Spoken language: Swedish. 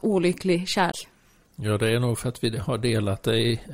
olycklig kärlek? Ja, det är nog för att vi har delat det, i,